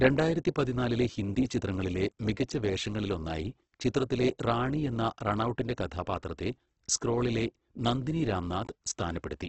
രണ്ടായിരത്തി പതിന്നാലിലെ ഹിന്ദി ചിത്രങ്ങളിലെ മികച്ച വേഷങ്ങളിലൊന്നായി ചിത്രത്തിലെ റാണി എന്ന റണൗട്ടിൻ്റെ കഥാപാത്രത്തെ സ്ക്രോളിലെ നന്ദിനി രാംനാഥ് സ്ഥാനപ്പെടുത്തി.